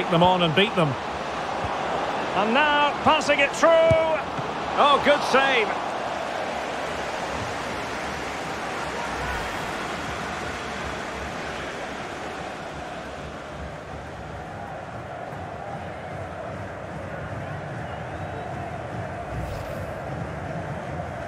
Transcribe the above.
them on and beat them? And now passing it through. Oh, good save.